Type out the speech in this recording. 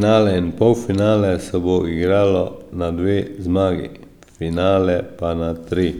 in polfinale se bo igralo na dve zmagi, finale pa na tri.